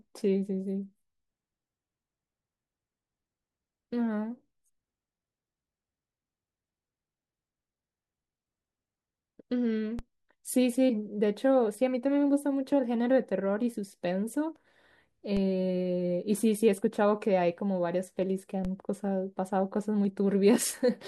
Sí, sí, sí. Ajá, ujú. Sí, sí, de hecho, sí, a mí también me gusta mucho el género de terror y suspenso. Eh, y sí, sí, he escuchado que hay como varias pelis que han cosas, pasado cosas muy turbias,